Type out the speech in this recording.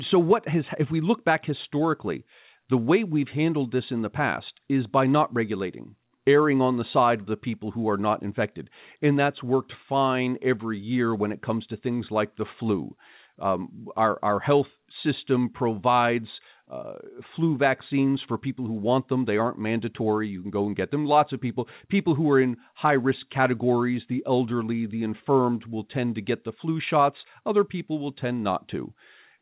so what has if we look back historically, the way we've handled this in the past is by not regulating erring on the side of the people who are not infected. And that's worked fine every year when it comes to things like the flu. Um, our, our health system provides uh, flu vaccines for people who want them. They aren't mandatory. You can go and get them. Lots of people, people who are in high risk categories, the elderly, the infirmed, will tend to get the flu shots. Other people will tend not to